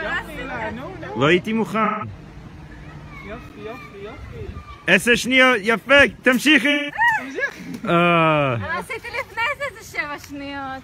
לא הייתי מוכן. עשר שניות, יפה, תמשיכי. עשיתי לפני זה איזה שבע שניות.